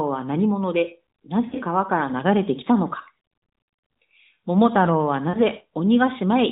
は何者で、な川から流れてきたのか。桃太郎はなぜ鬼ヶ島へ